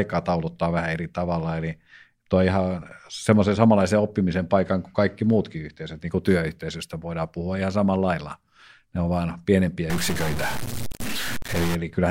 aikaa vähän eri tavalla. Eli, tuo ihan semmoisen samanlaisen oppimisen paikan kuin kaikki muutkin yhteisöt, niin kuin työyhteisöstä voidaan puhua ihan samalla lailla. Ne on vain pienempiä yksiköitä. Eli, eli kyllähän